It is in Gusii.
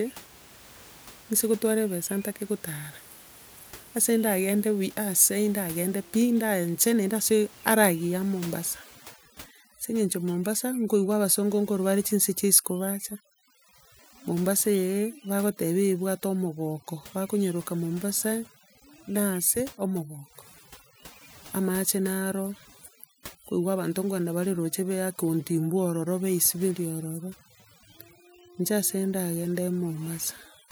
nigise kotwara ebesa ntake gotara, ase ndagende buya aase ndagende pi, ndae- inche naende ase ara agiya, mombasa. Ase eng'encho mombasa, nkoigwa abasongo nkorwa bare nchinse chia isiko bacha, mombasa eye, bagoteba eebwate omogoko, bakonyeroka mombasa na ase omogoko. Amache naro ororo, nkoigwa abanto nkogenda bare roche baeaka ontimbu ororo baesiberia ororo, inche ase ndagende mombasa.